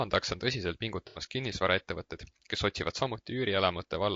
Kolmandaks on tõsiselt pingutamas kinnisvaraettevõtted, kes otsivad samuti üürielamute